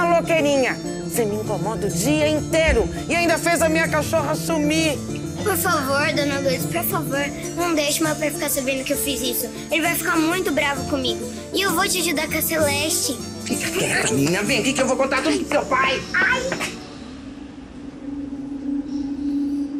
maloqueirinha. Você me incomoda o dia inteiro e ainda fez a minha cachorra sumir. Por favor, dona Luiz, por favor, não deixe meu pai ficar sabendo que eu fiz isso. Ele vai ficar muito bravo comigo. E eu vou te ajudar com a Celeste. Fica quieta, menina. Vem aqui que eu vou contar tudo pro seu pai. Ai!